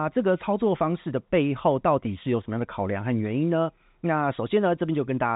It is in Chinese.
这个操作方式的背后到底是有什么样的考量和原因呢？那首先呢，这边就跟大家